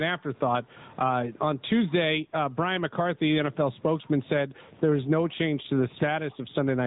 afterthought uh, on Tuesday, uh, Brian McCarthy, NFL spokesman, said there is no change to the status of Sunday